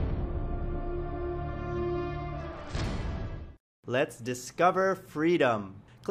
Let's discover freedom.